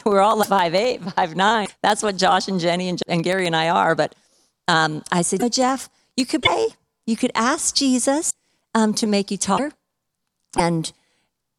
We're all like 5'8, 5'9. that's what Josh and Jenny and and Gary and I are. But um, I said, know, Jeff, you could pray. You could ask Jesus um, to make you taller. And